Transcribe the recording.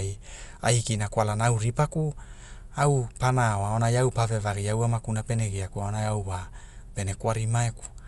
wai, aikina kwalana au ripaku, au pana ao aonai au pa vevagi au amaku na pene giaku aonai au wa, pene kwari maeku